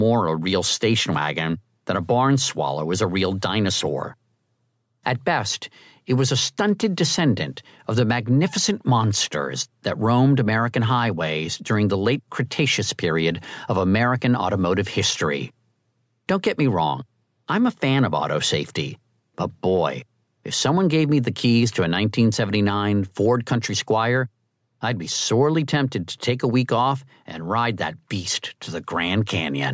more a real station wagon than a barn swallow is a real dinosaur. At best, it was a stunted descendant of the magnificent monsters that roamed American highways during the late Cretaceous period of American automotive history. Don't get me wrong, I'm a fan of auto safety, but boy, if someone gave me the keys to a 1979 Ford Country Squire, I'd be sorely tempted to take a week off and ride that beast to the Grand Canyon.